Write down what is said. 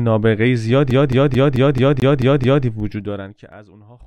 نابغه زیادی وجود دارند که از اونها